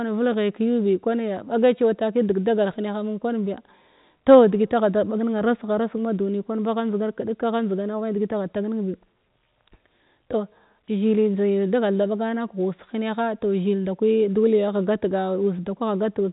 velghai kayu bi kwanya ɓagai ce watakai deg dagal heneh amun kwan biya toh degit agha da bag nena bagha njdigan kədek agha njdigan medegit agha tag nen bi toh zhili njda dagal da ɓagana kəgh us heneha toh zhil nda kwi duli agha gat ga us nak kwa agha gat